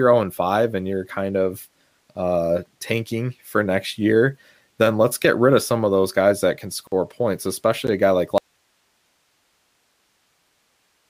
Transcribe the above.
you're 0 and 5 and you're kind of uh, tanking for next year, then let's get rid of some of those guys that can score points, especially a guy like